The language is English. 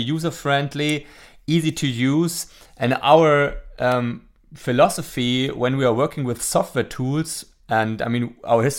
user friendly, easy to use, and our um, philosophy when we are working with software tools and I mean, our history